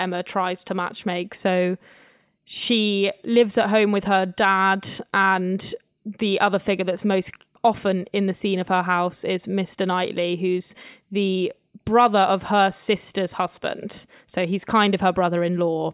Emma tries to matchmake. So she lives at home with her dad, and the other figure that's most often in the scene of her house is Mr. Knightley, who's the brother of her sister's husband. So he's kind of her brother in law